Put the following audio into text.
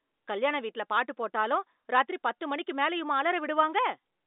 கல்யாண வீட்ல பாட்டு போட்டாலும் ராத்திரி பத்து மணிக்கு மேலயுமா அலற விடுவாங்க.